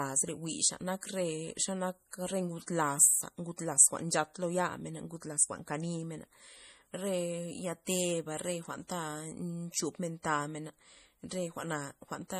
blaz re jwi'xa nak re xa nak re ngud laza' ngud laza' jwa'n nchat lo ya men ngud laz' jwa'nta nkenimena, re ya teba' re jwa'nta nchub men tamena, re jwa'na jwa'n ta